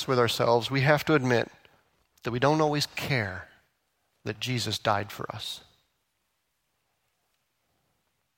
with ourselves, we have to admit that we don't always care that Jesus died for us.